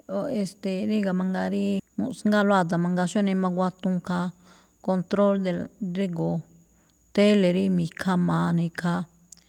o e̱ste̱e̱, ríga̱ mangaa ríí mu̱ꞌsngááló ada̱ mangaa xóne maguatuun khaa control del- drégo̱o̱ tele rí mi̱khamaa̱ ne̱ ikhaa,